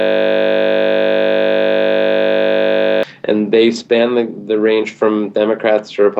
and they span the, the range from Democrats to